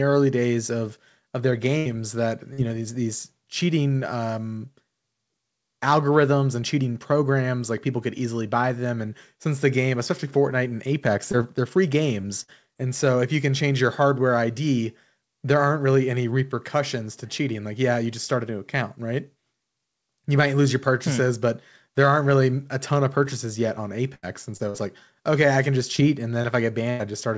early days of of their games that you know these these cheating um, algorithms and cheating programs like people could easily buy them and since the game especially Fortnite and Apex they're they're free games and so if you can change your hardware ID there aren't really any repercussions to cheating like yeah you just started a new account right you might lose your purchases, hmm. but there aren't really a ton of purchases yet on Apex, and so it's like, okay, I can just cheat, and then if I get banned, I just start a